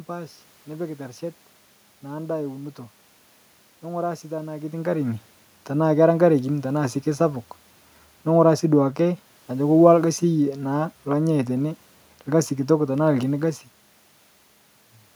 mpaash nipik terishat naa ndaa iunuto, ning'uraa sii tanaa ketii nkare ine tanaa kera nkare kini tanaa sii keisapuk, ning'uraa sii duake ajo kouwaa lgasi naa lonyae tene lgasi kitok tanaa kini gasi.